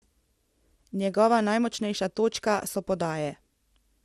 Njegova najmočnejša točka so podaje.